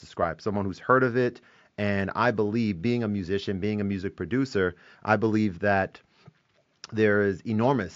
described, someone who's heard of it, and I believe, being a musician, being a music producer, I believe that there is enormous